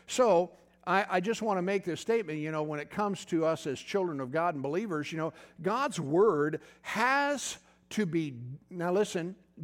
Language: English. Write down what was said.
So, I, I, just want to make this statement. You know, when it comes to us as children of God and believers, you know, God's word has to be, now listen,